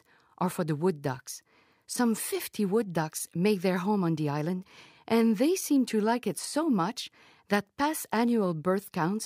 are for the wood ducks. Some 50 wood ducks make their home on the island, and they seem to like it so much that past annual birth counts